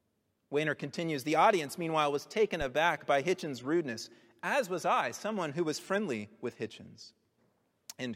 Wehner continues The audience, meanwhile, was taken aback by Hitchens' rudeness, as was I, someone who was friendly with Hitchens. End